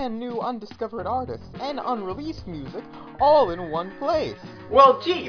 new undiscovered artists and unreleased music, all in one place? Well, gee,